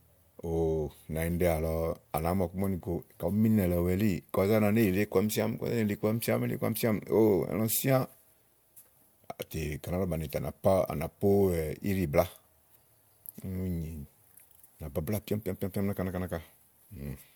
òò nànyiɖe àlɔ à nàá mu ɔku màa úni go kayi ùú mi ínɛ̀ lèe ɔwɛ élíì kɔ zɛ nɔ ni é yìilì iku àámi si ámi é yiìili iku àámi si ámì òó ɛnɛ́ bɔ̀sìã tè ka á ná ɖɔ̀ bàni tè à nà pó íɖì plaà ù na babláà píám píám píám píám náka náka anaka.